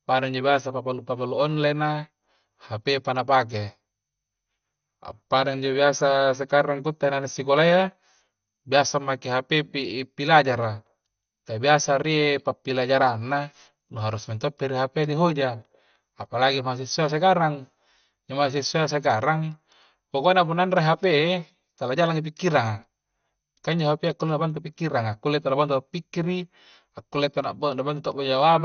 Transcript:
pada injo biasa pabalu-pabalu onlen na hapepa na pakai appada injo biasa sakarang ku itte ri anak sekolahya biasa make hape pi i pilajara, kah biasa rie pappilajara' na nu harus mintopi ri hape di hoja apalagi mahasiswa ya sekarang injo mahasiswa ya sekarang pokokna punna anre hape e tala jalangi pikkiranga kah injo hapea kulleki na bantu pikkiranga kulleki na bantu appikkiri akulleki ta bauang bantu bajo